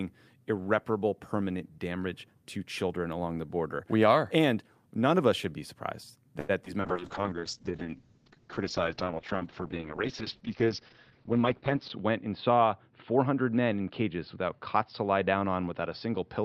irreparable permanent damage to children along the border. We are. And none of us should be surprised that these members of Congress didn't criticize Donald Trump for being a racist because when Mike Pence went and saw 400 men in cages without cots to lie down on, without a single pillow,